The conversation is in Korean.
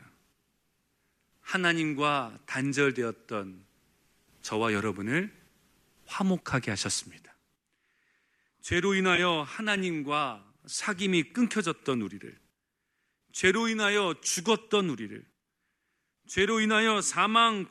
하나님과 단절되었던 저와 여러분을 화목하게 하셨습니다. 죄로 인하여 하나님과 사귐이 끊겨졌던 우리를, 죄로 인하여 죽었던 우리를, 죄로 인하여 사망